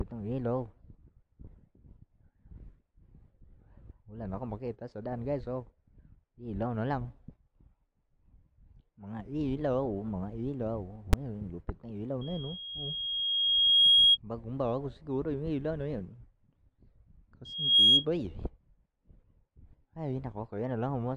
bị nó ít lâu là nó nó không gì đan cái số ý ý ý lăng mà mà Ulan ako makita sa daan guys oh. Ilaw na lang. Mga ilaw, mga ilaw. Ayun, lupit na ilaw na yun có oh. Bagong bago siguro yung ilaw na yun. Kasi hindi ba yun? Ayun ako, kaya na lang